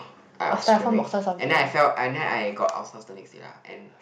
I and then I felt and then I got ulcers the next day lah and